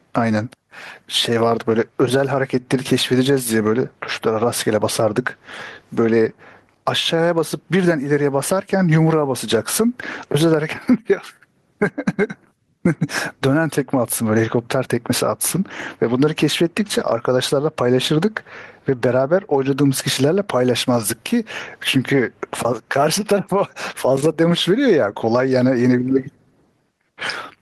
aynen. Şey vardı böyle özel hareketleri keşfedeceğiz diye böyle tuşlara rastgele basardık. Böyle aşağıya basıp birden ileriye basarken yumruğa basacaksın. Özel hareket yap. Dönen tekme atsın böyle helikopter tekmesi atsın. Ve bunları keşfettikçe arkadaşlarla paylaşırdık. Ve beraber oynadığımız kişilerle paylaşmazdık ki. Çünkü fa- karşı tarafa fazla demiş veriyor ya kolay yani yenebilmek.